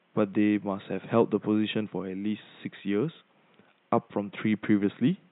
but they must have held the position for at least six years up from three previously